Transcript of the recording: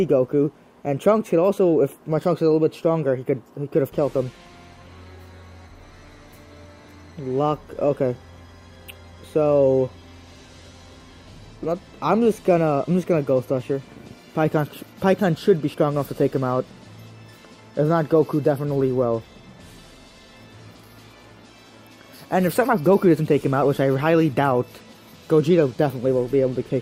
Goku. And Trunks could also, if my Trunks is a little bit stronger, he could he could have killed him. Luck. okay. So, I'm just gonna, I'm just gonna Ghost Usher. Pikkon, Pikkon should be strong enough to take him out. If not, Goku definitely will. And if somehow Goku doesn't take him out, which I highly doubt, Gogeta definitely will be able to take